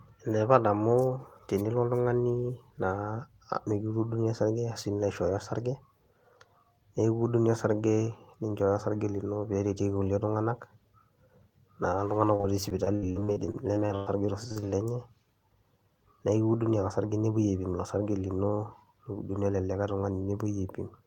Enetipat amu tenilo oltungani naa mikituuduni osarge arashu nilo aishooyo osarge, naa ekiuduni osarge ninchooyo osarge lino peereteki kulie tunganak, naa iltunganak otii sipitali limiidim lemeeta osarge tooseseni lenye, naa ekiuduni ake osarge nepuoi aipim ilo sarge lino, neuduni ilelikae tungani nepuoi aipim.